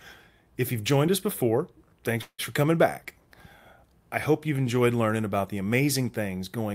If you've joined us before, thanks for coming back. I hope you've enjoyed learning about the amazing things going